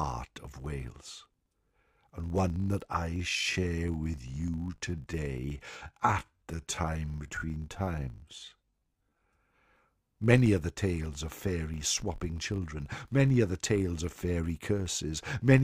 heart of Wales, and one that I share with you today at the time between times. Many are the tales of fairy swapping children, many are the tales of fairy curses, many